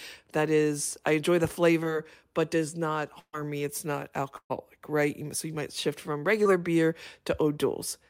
that is, I enjoy the flavor, but does not harm me. It's not alcoholic, right? So you might shift from regular beer to O'Doul's,